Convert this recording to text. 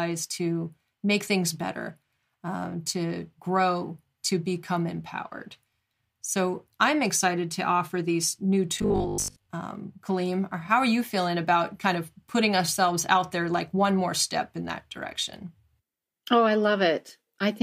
to make things better, um, to grow, to become empowered. So I'm excited to offer these new tools um, Kaleem, or how are you feeling about kind of putting ourselves out there like one more step in that direction? Oh, I love it. I